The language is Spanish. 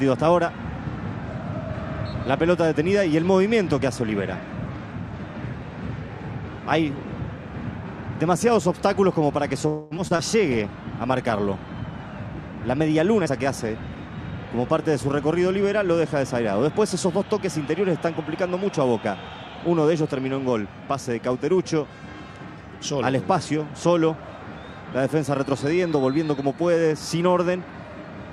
hasta ahora. La pelota detenida y el movimiento que hace Olivera. Hay demasiados obstáculos como para que Somoza llegue a marcarlo. La media luna esa que hace como parte de su recorrido Olivera lo deja desairado. Después esos dos toques interiores están complicando mucho a Boca. Uno de ellos terminó en gol. Pase de Cauterucho al espacio, solo. La defensa retrocediendo, volviendo como puede, sin orden